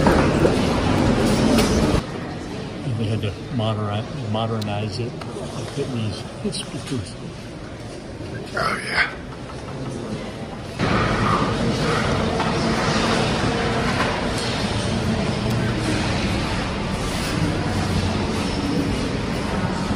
they had to modernize, modernize it. They put these speakers. Oh, yeah.